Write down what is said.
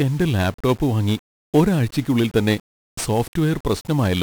എന്റെ ലാപ്ടോപ്പ് വാങ്ങി ഒരാഴ്ചയ്ക്കുള്ളിൽ തന്നെ സോഫ്റ്റ് വെയർ പ്രശ്നമായല്ലോ